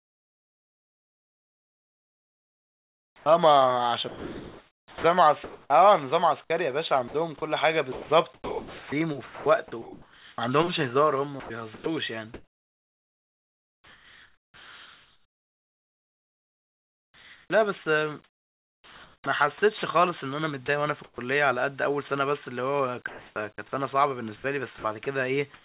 اه ما عشان بالنسبة لي نظام عس... اه نظام عسكري يا باشا عندهم كل حاجة بالظبط وبتسليم وفي الوقت وما عندهمش هزار هم ما بيهزروش يعني لا بس ما حسيتش خالص ان انا متضايق وانا في الكليه على قد اول سنه بس اللي هو كانت كانت سنه صعبه بالنسبه لي بس بعد كده ايه